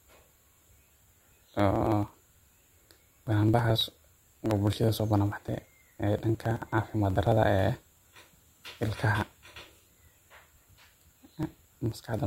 banaan baxaas oo bulshada soo banaan baxde danka cafimaad darida ee ilkaha,